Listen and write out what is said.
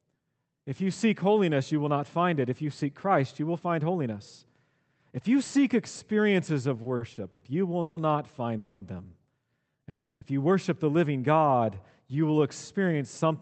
If you seek holiness, you will not find it. If you seek Christ, you will find holiness. If you seek experiences of worship, you will not find them. If you worship the living God, you will experience something